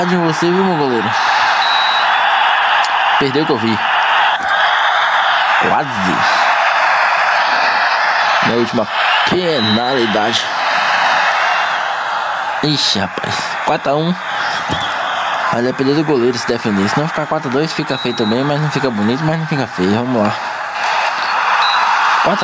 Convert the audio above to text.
em você, viu, meu goleiro? Perdeu o que eu vi. Quase. Minha última penalidade. Ixi, rapaz. 4x1. Vai depender do goleiro se defender. Se não ficar 4x2, fica feio também, mas não fica bonito, mas não fica feio. Vamos lá.